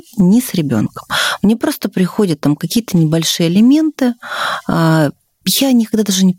ни с ребенком. Мне просто приходят там какие-то небольшие элементы, а, я никогда даже не